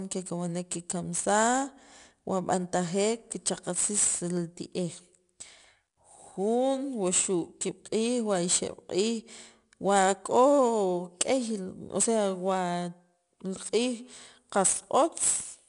kekawanek kikkamsaj wan b'antajek kichaqajsis li ti'ej jun wuxu' kiib' q'iij o ixeb' q'iij wa k'o k'ey osea wa q'iij qas otz